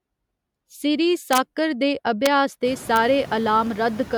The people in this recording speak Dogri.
सिरी सॅाक्कर दे अभ्यास दे सारे अलार्म रद्द